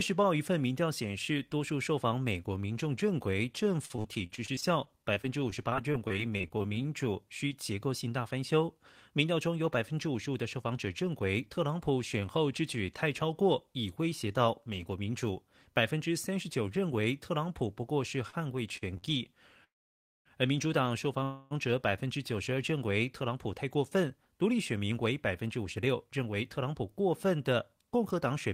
时报一份民调显示，多数受访美国民众认为政府体制失效，百分之五十八认为美国民主需结构性大翻修。民调中有百分之五十五的受访者认为特朗普选后之举太超过，已威胁到美国民主。百分之三十九认为特朗普不过是捍卫权益，而民主党受访者百分之九十二认为特朗普太过分，独立选民为百分之五十六认为特朗普过分的。共和党选